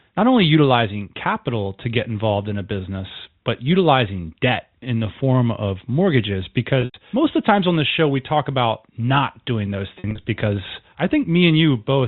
not only utilizing capital to get involved in a business, but utilizing debt in the form of mortgages. Because most of the times on this show, we talk about not doing those things because I think me and you both